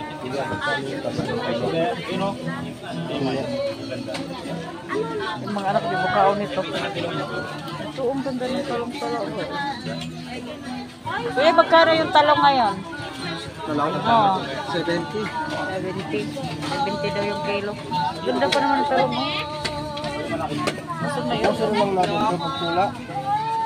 Yung mga anak yung mukhaon nito. Ito, ang ganda ng talong-talong. Oh. Kuya, magkano yung talong ngayon? Talong? Oo. 70. 70. 70 daw yung kilo. Ganda pa naman ang talong mo. Oh. Masarap na yun. Masarap lang natin ito magtula.